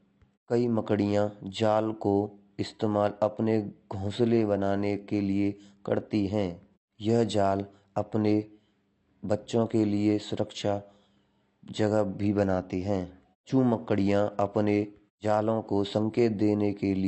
कई मकड़िया जाल को इस्तेमाल अपने घोंसले बनाने के लिए करती है। यह जाल अपने बच्चों के लिए सुरक्षा जगह भी बनती है। जो मकड़िया अपने बिने जालों को संकेत देने के